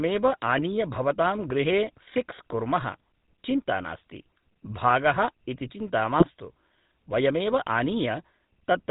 वयमेव आनीय भवतां गृहे फि़क्स् कुर्मः, चिन्ता नास्ति, भागः इति चिन्ता मास्तु, वयमेव आनीय तत्र